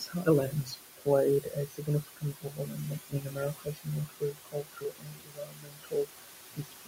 highlands played a significant role in America's military, cultural and environmental history.